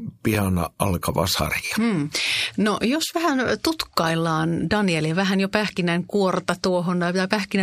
pian alkava sarja. Hmm. No jos vähän tutkaillaan Danieli, vähän jo pähkinän kuorta tuohon, tai